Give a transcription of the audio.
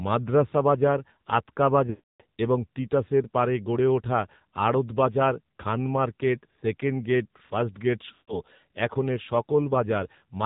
মাদ্রাসা বাজার, আৎকা বাজার এবং তিতাসের পাড়ে গড়ে উঠা আড়ত বাজার, Khan market, second gate first gate এখনের সকল বাজার,